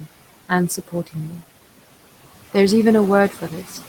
and supporting you. There's even a word for this